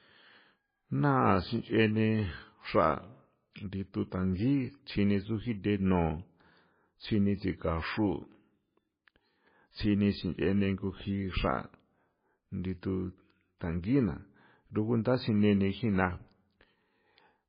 na sinch'e ne xra ndithu tangi chini tsuji theno tsjini tsika xru' tsjini sinch'e ne nguji xra' ndithu tangina rugunda sine ni jina